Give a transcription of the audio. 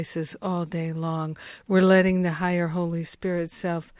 choices all day long. We're letting the higher Holy Spirit self